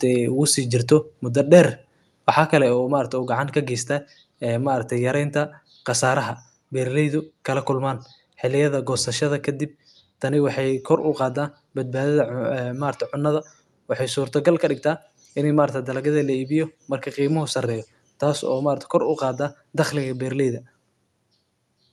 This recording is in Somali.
lagu jiro kaydinta muddada dheer.